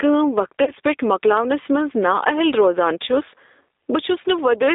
کٲم وقتس پیٹھ مۄکلاونس منز نااہل روزان چھُس، بہٕ چھُس نہٕ وۄدٲسۍ